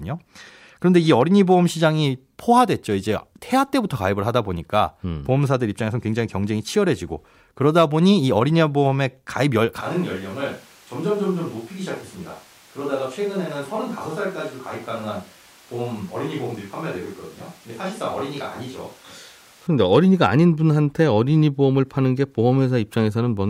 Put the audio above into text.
그런데 이 어린이 보험 시장이 포화됐죠. 이제 태아 때부터 가입을 하다 보니까 음. 보험사들 입장에서는 굉장히 경쟁이 치열해지고 그러다 보니 이 어린이 보험의 가입 열, 가능 연령을 점점 점점 높이기 시작했습니다. 그러다가 최근에는 35살까지도 가입 가능한 보험 어린이 보험들이 판매되고 있거든요. 이게 사실상 어린이가 아니죠. 그런데 어린이가 아닌 분한테 어린이 보험을 파는 게 보험회사 입장에서는 뭔가